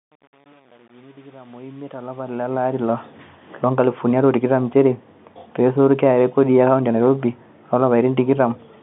olkilikuai loo ntarikini tikitam o imiet olapa le are lolari loo nkalifuni are o tikitam nchere peesotu KRA kodi e kaonti e Nairobi lo lapaitin tikitam